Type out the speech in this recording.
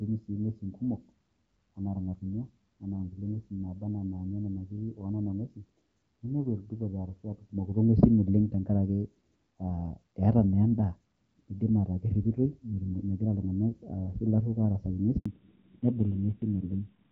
netumi sii inngwesin kumok anaa irngatunyo anaa nkulie ngwesin naba anaa inaanya inkiri enena ngwesin ninepu etudupote arashu etumokinote tenkaraki eeta naa endaa idim ataa keripitoi neaku megira iltunganak arashu ilaruok arasaki ingwesin nebul ingwesin naleng.